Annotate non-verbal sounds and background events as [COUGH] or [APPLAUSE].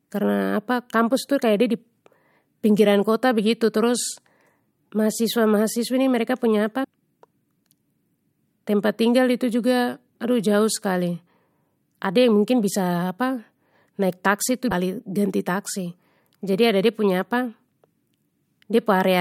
Karna [HESITATION] kampus tu kaya de di pinggiran kota begitu terus mahasiswa mahasiswi ni mereka punya [HESITATION] tempat tinggal itu juga aduh jauh skali, ada yang mungkin bisa [HESITATION] naik taksi tu kali ganti taksi, jadi ada de punya [HESITATION] de pu area